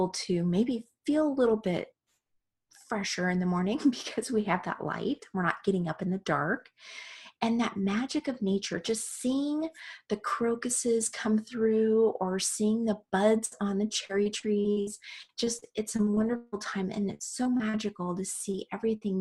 to maybe feel a little bit fresher in the morning because we have that light. We're not getting up in the dark. And that magic of nature, just seeing the crocuses come through or seeing the buds on the cherry trees, just it's a wonderful time. And it's so magical to see everything